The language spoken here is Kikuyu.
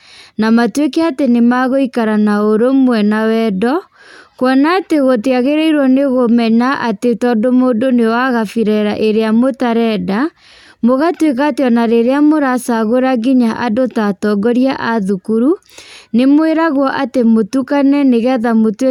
na matuĩke atĩ nĩ magũikara na ũrũmwe na wendo, kuona atĩ gũtiagĩrĩirwo nĩ gũmena atĩ tondũ mũndũ wa gabira ĩrĩa mũtarenda, mũgatuĩka atĩ ona rĩrĩa mũracagũra nginya andũ ta atongoria a thukuru, nĩ mwĩragwo atĩ mũtukane nĩgetha mũtuĩke